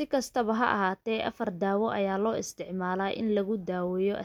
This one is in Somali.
kastaba ha ahaatee, afar daawo ayaa loo isticmaalaa in lagu daweeyo